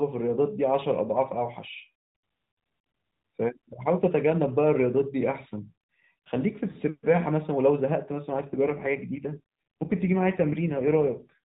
في الرياضات دي عشر اضعاف اوحش فاهم؟ فحاول تتجنب بقى الرياضات دي احسن خليك في السباحة مثلا ولو زهقت مثلا عايز تجرب حاجة جديدة ممكن تيجي معايا تمرينة ايه رأيك